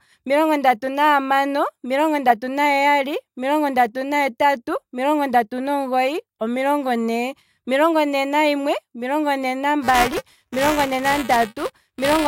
omilongo ndatu nahamano, omilongo ndatu naheyali, omilongo ndatu nahetatu, omilongo ndatu nomugoyi, omilongo ne, omilongo ne nahimwe, omilongo ne nambali, omilongo ne nandatu, omilongo